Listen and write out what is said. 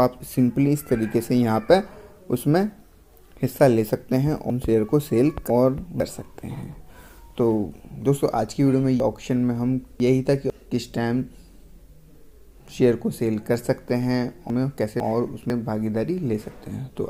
आप सिंपली इस तरीके से यहाँ पर उसमें हिस्सा ले सकते हैं और उन शेयर को सेल कर सकते हैं तो दोस्तों आज की वीडियो में यही था कि ऑक्शन में हम किस टाइम शेयर को सेल कर सकते हैं और उसमें कैसे भागीदारी ले सकते हैं तो